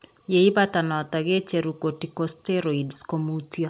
Yeibata notok kicheru corticosteroids komutyo